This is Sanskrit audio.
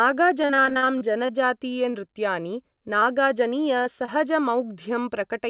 नागाजनानां जनजातीयनृत्यानि नागाजनीय सहजमौग्ध्यं प्रकटयन्ति।